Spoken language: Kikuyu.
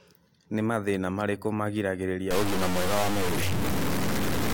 Ni mathĩna marĩku magiragĩrĩria ũgima mwega wa mwĩrĩ